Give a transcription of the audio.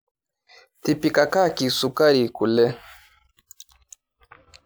Tipikakaki sukari kule.